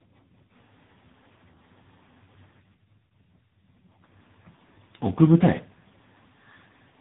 奥二重